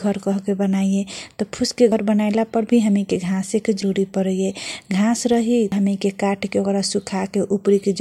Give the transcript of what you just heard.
घर बनाइछि, पूmसके घर बनएलापरभि घाँसके जरुरी परैए । घाँस रही हमैनके काटके ओकरा सुकाइछि, सुखाके जौन उपरीके